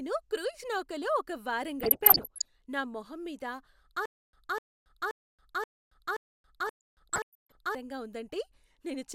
నేను క్రూయిజ్ నౌకలో ఒక వారం గడిపాను, నా మొహం మీద ఆ ఆహ్లాదకరంగా ఉందంటే నేను